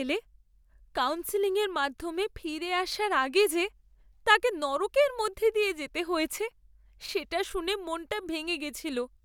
ছেলে, কাউন্সেলিংয়ের মাধ্যমে ফিরে আসার আগে যে তাকে নরকের মধ্য দিয়ে যেতে হয়েছে, সেটা শুনে মনটা ভেঙে গেছিল।